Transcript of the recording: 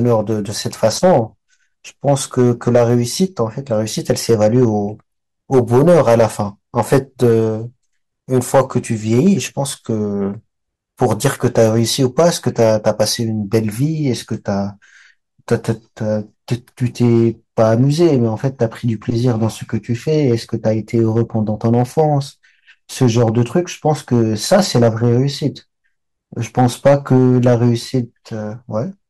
bonheur de, de cette façon, je pense que, que la réussite, en fait, la réussite, elle s'évalue au, au bonheur à la fin. En fait, euh, une fois que tu vieillis, je pense que pour dire que tu as réussi ou pas, est-ce que tu as, passé une belle vie? Est-ce que tu as, t'as- t'as- t'as- t'es- tu t'es pas amusé, mais en fait, tu as pris du plaisir dans ce que tu fais. Est-ce que tu as été heureux pendant ton enfance? Ce genre de truc, je pense que ça, c'est la vraie réussite. Je pense pas que la réussite, euh, ouais,